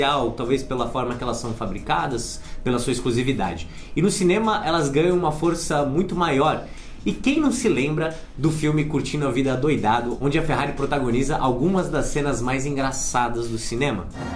talvez pela forma que elas são fabricadas, pela sua exclusividade. E no cinema elas ganham uma força muito maior. E quem não se lembra do filme Curtindo a Vida Doidado, onde a Ferrari protagoniza algumas das cenas mais engraçadas do cinema?